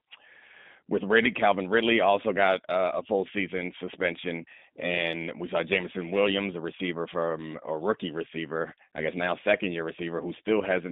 with Ridley, Calvin Ridley also got uh, a full season suspension, and we saw Jameson Williams, a receiver from a rookie receiver, I guess now second year receiver, who still hasn't